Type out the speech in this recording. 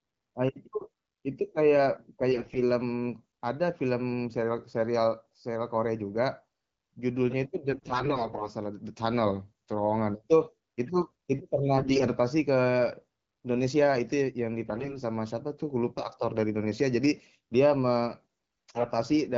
Nah, itu itu kayak kayak film ada film serial serial serial Korea juga judulnya itu The Tunnel kalau nggak salah The Tunnel terowongan itu itu itu pernah diadaptasi ke Indonesia itu yang diperanin sama siapa tuh gue lupa aktor dari Indonesia jadi dia mengadaptasi